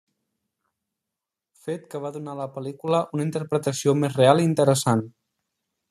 Fet que va donar a la pel·lícula una interpretació més real i interessant.